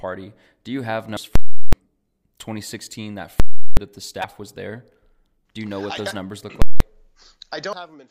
party. Do you have numbers from 2016, that that the staff was there? Do you know what those numbers look like? I don't. have them in